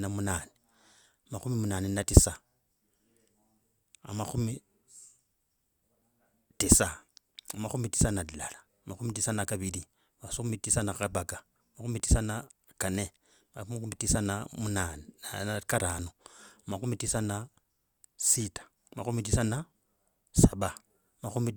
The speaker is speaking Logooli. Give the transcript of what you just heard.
na munane, makhumi munane na tisa, makhumi tisa. Makhumi tisa na lulala, makhumi tisa na kavira, makhumi tisa na kavaka, makhumi tisa na kanne, makhumi tisa na munane na karano, makhumi tisa na sita, makhumi tisa na saba, makhumi